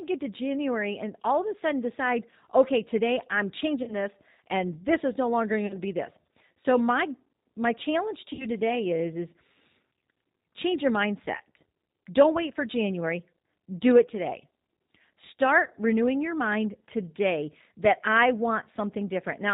get to January and all of a sudden decide, okay, today I'm changing this and this is no longer going to be this. So my my challenge to today is is change your mindset. Don't wait for January do it today. Start renewing your mind today that I want something different. Now,